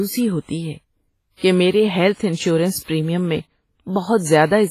ہوتی ہے کہ میرے ہیلتھ انشورنس پریمیم میں بہت زیادہ